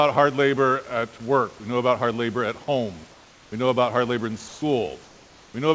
about hard labor at work, we know about hard labor at home, we know about hard labor in school, we know